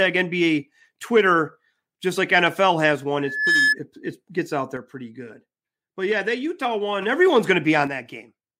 NBA Twitter, just like NFL has one. It's pretty, it, it gets out there pretty good. But yeah, that Utah one, everyone's going to be on that game,